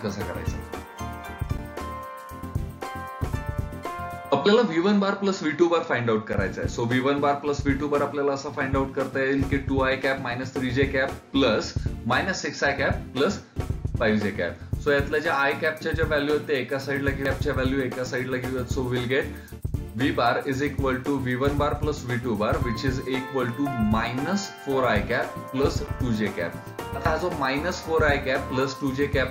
कसा करायचा आपल्याला V one bar plus V two bar find out करायचं आहे so V one bar plus V two bar आपल्याला असं फाइंड आउट करता येईल की two I cap minus three J cap plus minus six I cap plus five J cap so यातल्या ज्या I captcha ज्या व्हॅल्यू आहेत ते एका साईडला घेऊयात कॅपच्या व्हॅल्यू एका साईडला घेऊयात so will get bar is equal to bar one bar plus V1 two bar which is equal to minus four I cap plus two J cap आता हा जो minus four I cap plus two J cap